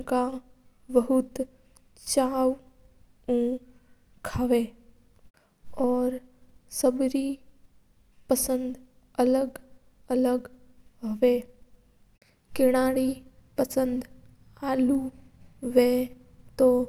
कावा है। और केणा री पसंद गोबी हवा तो